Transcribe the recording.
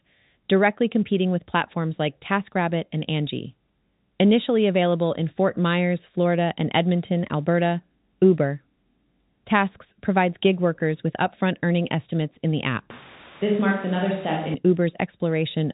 directly competing with platforms like TaskRabbit and Angie. Initially available in Fort Myers, Florida, and Edmonton, Alberta, Uber Tasks provides gig workers with upfront earning estimates in the app. This marks another step in Uber's exploration